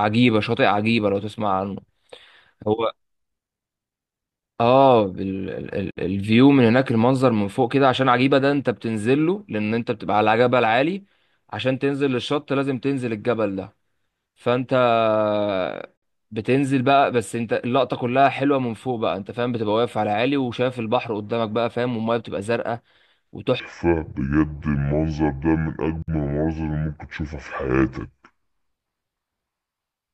عجيبة شاطئ عجيبة لو تسمع عنه هو اه ال- ال- ال- الفيو من هناك المنظر من فوق كده عشان عجيبة ده انت بتنزل له لان انت بتبقى على جبل عالي عشان تنزل للشط لازم تنزل الجبل ده فانت بتنزل بقى بس انت اللقطة كلها حلوة من فوق بقى انت فاهم بتبقى واقف على عالي وشايف البحر قدامك بقى فاهم والمية بتبقى زرقاء وتحفة بجد المنظر ده من اجمل المناظر اللي ممكن تشوفها في حياتك